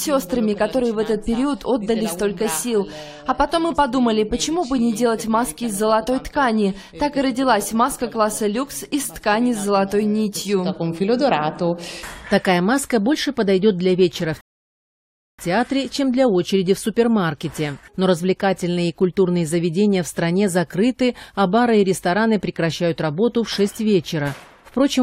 медсестрами, которые в этот период отдали столько сил. А потом мы подумали, почему бы не делать маски из золотой ткани. Так и родилась маска класса люкс из ткани с золотой нитью. Такая маска больше подойдет для вечера в театре, чем для очереди в супермаркете. Но развлекательные и культурные заведения в стране закрыты, а бары и рестораны прекращают работу в 6 вечера. Впрочем,